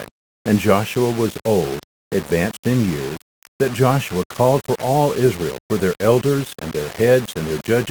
and Joshua was old, advanced in years, that Joshua called for all Israel, for their elders, and their heads, and their judges,